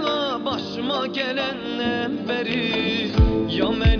başıma gelenden beri Ya